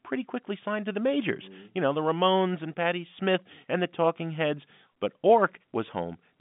pretty quickly signed to the majors. Mm-hmm. You know, the Ramones and Patti Smith and the Talking Heads. But Ork was home